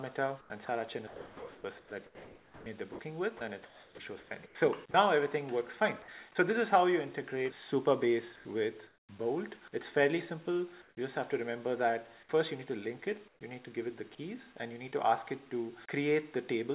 Meta and Sarah Chen is of course the person that we made the booking with and it still shows pending. So now everything works fine. So this is how you integrate Supabase with Bolt. It's fairly simple. You just have to remember that first you need to link it, you need to give it the keys, and you need to ask it to create the table,